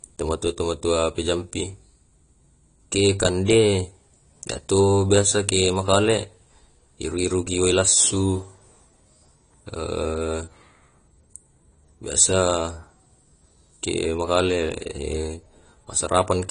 to matoa tomatoa pejampi. Ke kande, iya tu biasaki makale. Iru iruki wai lassu, biasa ke makale eh ma sarapanki